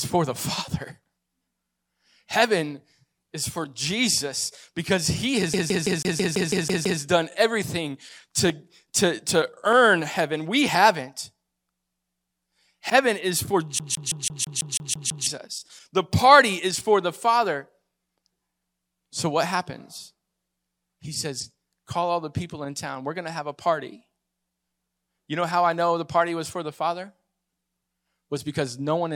for the Father. Heaven is for Jesus because he has done everything to, to, to earn heaven. We haven't. Heaven is for Jesus, the party is for the Father. So what happens? He says, Call all the people in town. We're going to have a party. You know how I know the party was for the Father? Was because no one